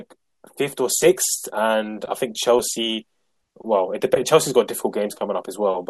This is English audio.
fifth or sixth, and I think Chelsea. Well, it depends. Chelsea's got difficult games coming up as well,